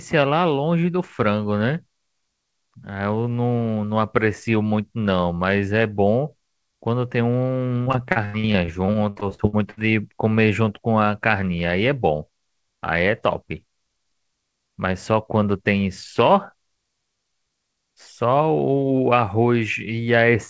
lá longe do frango, né? Ah, Eu não, não aprecio muito, não, mas é bom quando tem um- uma carninha junto. Eu sou muito de comer junto com a carninha, aí é bom, aí é top. Mas só quando tem só, só o arroz e a